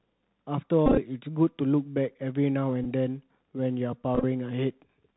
after all it's good to look back every now and then when you're powering ahead